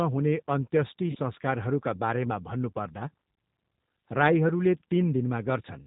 हुने अन्त्यष्टि संस्कारहरूका बारेमा भन्नु पर्दा, राईहरूले तिन दिनमा गर्छन्,